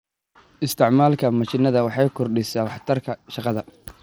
Isticmaalka mashiinada waxay kordhisaa waxtarka shaqada.